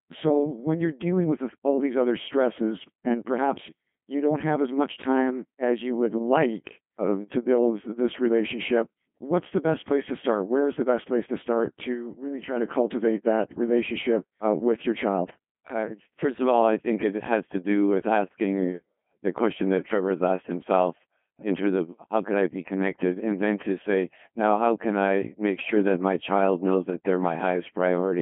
So when you're dealing with all these other stresses, and perhaps you don't have as much time as you would like um, to build this relationship, what's the best place to start? Where is the best place to start to really try to cultivate that relationship uh, with your child? Uh, first of all, I think it has to do with asking the question that Trevor has asked himself in terms of how could I be connected? And then to say, now, how can I make sure that my child knows that they're my highest priority